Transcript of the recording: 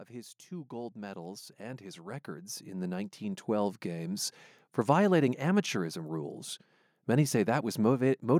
of his two gold medals and his records in the 1912 Games for violating amateurism rules. Many say that was motiva-